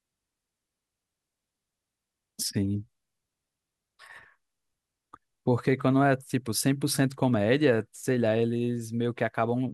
Sim, Porque quando é, tipo, 100% comédia, sei lá, eles meio que acabam